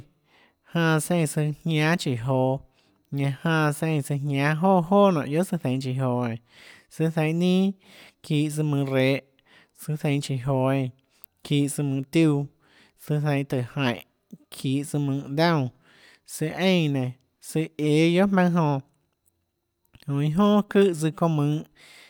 meinhâ eínã janã søã eínã søã jñánâ chíhå joå ñanã janã søã eínã søã jnánâ joàjoà nonê guiohà søã jñánâ zeinhå síhå joå eínã søã zainhå ninâ çihå tsøã mønhå rehå søã zzainhå síhå joå eínã çihås mønhå tiuã søã zainhå tùhå jaínhå çihås mønhå daúnã søã einã nénå søã õâ guiohà jmaønâ jonã jonã iâ jonà çùhãs tsøã çounã mùnhå iã lùã jniánã reã iã